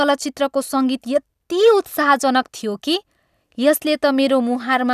चलचित्रको सङ्गीत यति उत्साहजनक थियो कि यसले त मेरो मुहारमा